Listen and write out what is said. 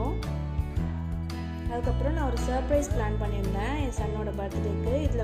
அதுக்கப்புறம் நான் ஒரு சர்ப்ரைஸ் பிளான் பண்ணியிருந்தேன் என் சன்னோட பர்த்டேக்கு இதில்